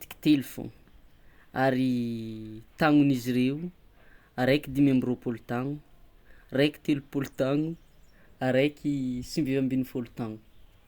telo fogna ary taognon'izy ireo araiky dimy amby roapolo taogno araiky telopolo ataogno araiky sivy ambin'ny folo taogno.